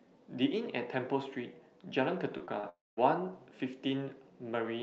The Inn At Temple Street Jalan Ketuka one'L fifteen